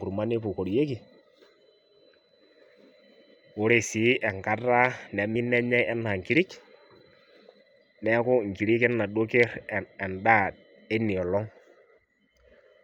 enkurma nepukorieki, wore sii enkata nemeetai nenyai enaa inkirik, neeku inkirik enaduo kerr endaa enia olong.